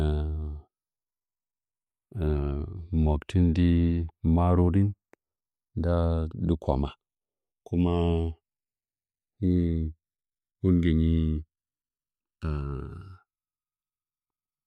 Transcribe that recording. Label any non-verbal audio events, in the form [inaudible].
[hesitation] makutin ndɨ maroren nda dɨ kwama kuma hɨnyi huɗgɨnyi [hesitation]